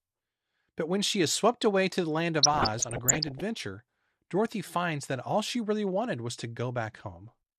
But when she is swept away to the land of Oz on a grand adventure, Dorothy finds that all she really wanted was to go back home.